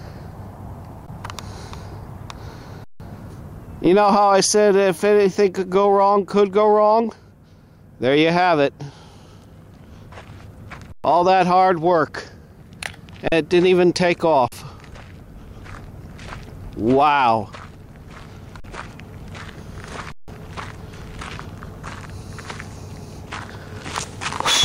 You know how I said if anything could go wrong, could go wrong? There you have it. All that hard work. And it didn't even take off. Wow.